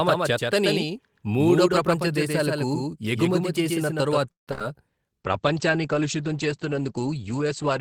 తమ చెత్తని మూడో ప్రపంచ దేశాలకు ఎగుమతి చేసిన తరువాత ప్రపంచాన్ని కలుషితం చేస్తున్నందుకు యూఎస్